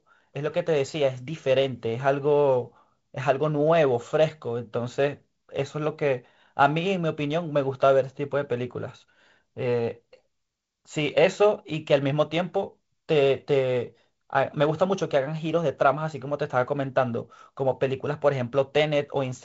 es lo que te decía, es diferente, es algo, es algo nuevo, fresco. Entonces, eso es lo que a mí, en mi opinión, me gusta ver este tipo de películas. Eh, sí, eso y que al mismo tiempo te, te, a- me gusta mucho que hagan giros de tramas, así como te estaba comentando, como películas, por ejemplo, Tenet o